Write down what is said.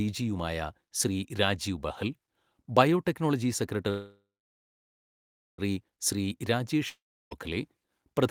ഡിജിയുമായ Shri Rajiv Bahl, biotechnology secretary Shri Rajesh Gokhale,